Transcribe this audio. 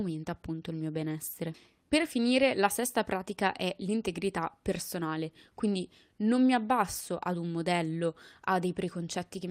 aumenta appunto il mio benessere. Per finire, la sesta pratica è l'integrità personale, quindi non mi abbasso ad un modello, a dei preconcetti che